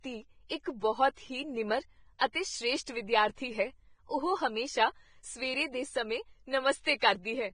ਧੀ ਇੱਕ ਬਹੁਤ ਹੀ ਨਿਮਰ ਅਤੇ ਸ੍ਰੇਸ਼ਠ ਵਿਦਿਆਰਥੀ ਹੈ। ਉਹ ਹਮੇਸ਼ਾ ਸਵੇਰੇ ਦੇ ਸਮੇਂ ਨਮਸਤੇ ਕਰਦੀ ਹੈ।